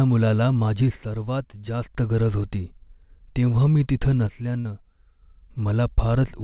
मुलाला माझी सर्वात जास्त गरज होती, तेव्हा मी तिथं नसल्यानं मला फारच